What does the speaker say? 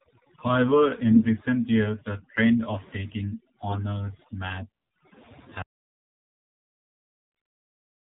However, in recent years the trend of taking honours Maths has